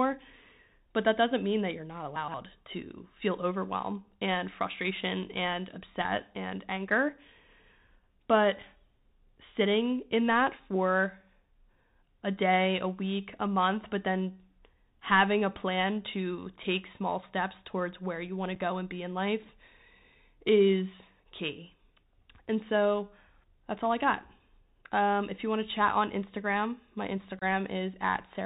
for. But that doesn't mean that you're not allowed to feel overwhelm and frustration and upset and anger. But sitting in that for a day, a week, a month, but then having a plan to take small steps towards where you want to go and be in life is key. And so that's all I got. Um, if you want to chat on Instagram, my Instagram is at Sarah